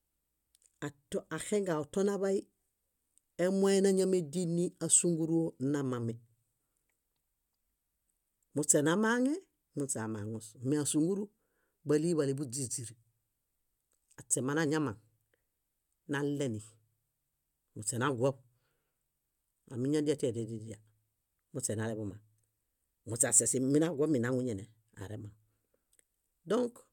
Ato- axengao tonaḃay emoẽ náñamedin ni ásunguruo namami. Muśe namaŋe, muśe amaŋus. Me ásunguru, báliḃale búźiźiri. Aśe manamaŋ, naleni. Muśe naguṗ. Aminadiati edididia muśe naleḃumaŋ. Muśe aśe siminaguomi naŋuñene, aremaŋ. Dõk,